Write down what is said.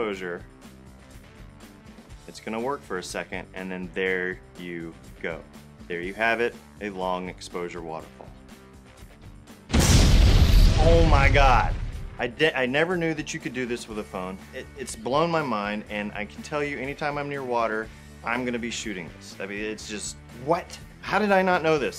exposure it's gonna work for a second and then there you go. There you have it, a long exposure waterfall. Oh my God. I, I never knew that you could do this with a phone. It it's blown my mind and I can tell you anytime I'm near water, I'm gonna be shooting this. I mean, it's just, what? How did I not know this?